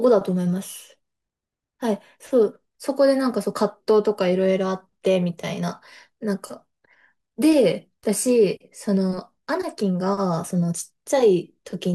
5だと思います。はい、そう、そこでなんかそう葛藤とかいろいろあってみたいな。なんか、で、私、その、アナキンがそのちっちゃい時